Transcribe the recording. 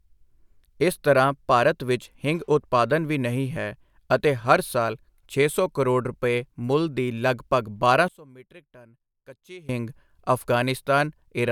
ਇਸ ਤਰ੍ਹਾਂ, ਭਾਰਤ ਵਿੱਚ ਹਿੰਗ ਉਤਪਾਦਨ ਵੀ ਨਹੀਂ ਹੈ ਅਤੇ ਹਰ ਸਾਲ ਛੇ ਸੌ ਕਰੋੜ ਰੁਪਏ ਮੁੱਲ ਦੀ ਲਗਭਗ ਬਾਰਾਂ ਸੌ ਮੀਟ੍ਰਿਕ ਟਨ ਕੱਚੀ ਹਿੰਗ ਅਫ਼ਗ਼ਾਨਿਸਤਾਨ,